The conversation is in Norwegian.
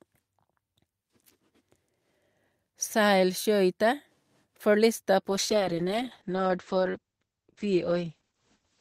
Seilskøyta forliste på skjærene nord for Feøy.